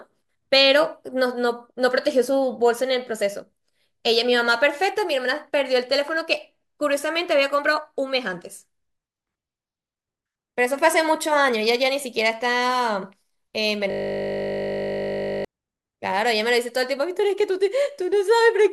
pero no, no, no protegió su bolso en el proceso. Ella, mi mamá perfecta, mi hermana perdió el teléfono que curiosamente había comprado un mes antes. Pero eso fue hace muchos años, ella ya ni siquiera está eh, en Venezuela. Claro, ella me lo dice todo el tiempo, Victoria, es que tú, te- tú no sabes, pero es